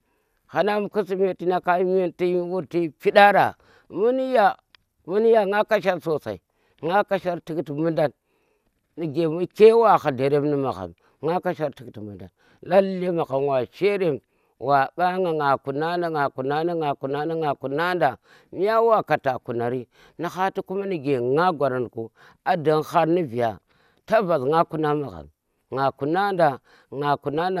hana mbu kirisimeti na ka yhi meni tiyshi wuri ti yi pindara mun ya mun ya nga kashiri sosai, nga kashar tik ti mundan nige bu ke wa hlu ni magham nga kashar tik ti mundan, lalle magham wa sherem wa ƙa nga, nga kuna nda, nga kuna nda, nga kuna nda nga kuna nda meyy wa kata kunari ni hati ku nige nga gwaranku a ding har ni vei tabbas nga kuna magham, nga kuna nda, nga kuna nda, nga kuna nda